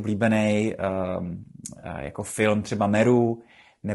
oblíbený um, jako film třeba Meru nebo